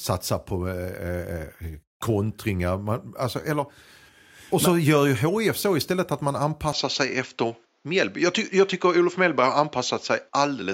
satsa på eh, eh, eh, kontringar. Man, alltså, eller, och så Men, gör ju HIF så istället att man anpassar sig efter Mjällby. Jag, ty jag tycker Olof Mellberg har anpassat sig alldeles